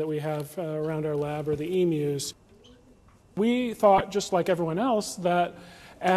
that we have uh, around our lab or the emus. We thought, just like everyone else, that